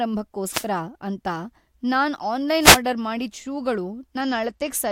ಸಮಾರಂಭಕ್ಕೋಸ್ಕರ ಅಂತ ನಾನ್ ಆನ್ಲೈನಲ್ ಆರ್ಡರ್ ಮಾಡಿದ್ ಷೂಗಳು ನನ್ ಅಳತೆಗ್‌